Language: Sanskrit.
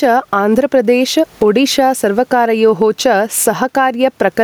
च आन्ध्रप्रदेश ओडिशासर्वकारयोः च सहकार्यप्रकल्पः